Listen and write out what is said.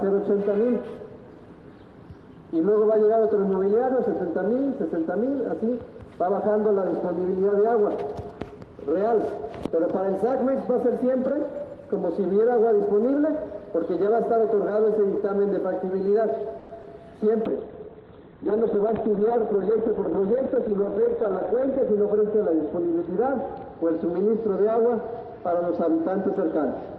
ser 80 mil. Y luego va a llegar otro inmobiliario, 70 mil, 60 mil, así va bajando la disponibilidad de agua real. Pero para el SACMEX va a ser siempre como si hubiera agua disponible, porque ya va a estar otorgado ese dictamen de factibilidad, siempre. Ya no se va a estudiar proyecto por proyecto si no afecta la cuenca, si no ofrece la disponibilidad o el suministro de agua para los habitantes cercanos.